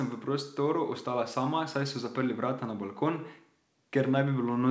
sem v prostoru ostala sama, saj so zaprli vrata na balkon, ker naj bi bilo notri